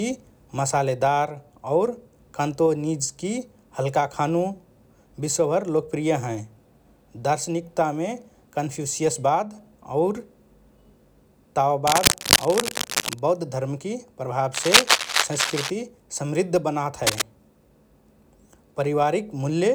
मसालेदार और कन्तोनिजकि हल्का खानु, विश्वभर लोकप्रिय हएँ । दार्शनिकतामे कन्फ्यूशियसवाद और ताओवाद और बौद्ध धर्मकि प्रभावसे संस्कृति समृद्ध बनात हएँ । पारिवारिक मूल्य